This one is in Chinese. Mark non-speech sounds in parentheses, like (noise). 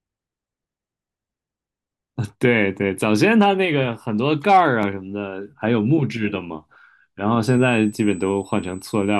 (laughs) 对对，早先它那个很多盖儿啊什么的，还有木质的嘛，然后现在基本都换成塑料